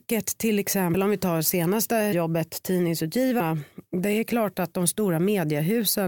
Vilket till exempel om vi tar senaste jobbet, tidningsutgivarna. Det är klart att de stora mediehusen